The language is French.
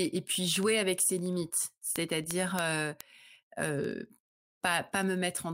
puis jouer avec ses limites, c'est-à-dire pas, me mettre en